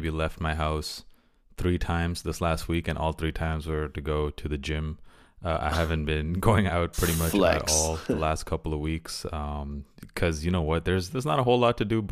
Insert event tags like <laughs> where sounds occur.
left my house three times this last week, and all three times were to go to the gym uh, I haven't been <laughs> going out pretty much Flex. at all the last couple of weeks because um, you know what? There's there's not a whole lot to do.